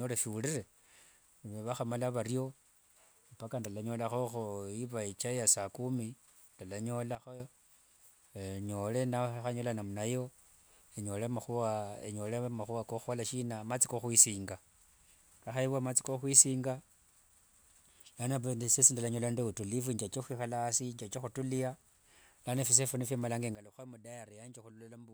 fwilire. Nivakhama vario, mpaka ndalanyolakhokho niva ichai ya saa kumi, ndalanyolakho. Enyole, ndakhamala khunyola namna hiyo, enyole makhua, makhua kokhukhola shina, mathi kohwisinga. Ndakhayevua mathi kohwisinga, lano siesi ndalanyolua na utulivu njache khwikhala asi, njache khutulia. Lano fisa ephio nifimalanga ngalukhe mdairy yanje khulola mbu,